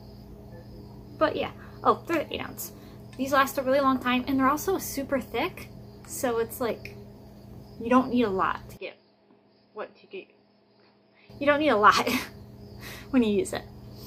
But yeah, oh, they're the 8 ounce. These last a really long time and they're also super thick. So it's like, you don't need a lot to get what to get. You don't need a lot when you use it.